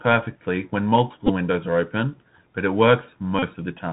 perfectly when multiple windows are open, but it works most of the time.